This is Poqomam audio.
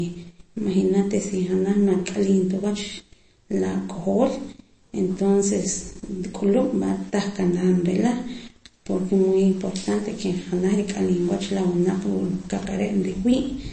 imaginate si janaj man rat'aliim ta wach la k'ojool entonces rik'ulub' va tah kanaat nrila porke muy importante ke janaj rit'aliim wach la winaq ruu' qa'keh ree' nriwii'